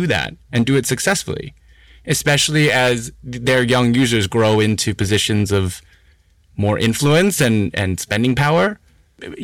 that and do it successfully, especially as their young users grow into positions of more influence and, and spending power